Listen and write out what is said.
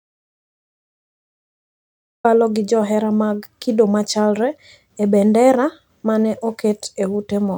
balo gi johera mag kido machalre e bandera ma ne oket e ute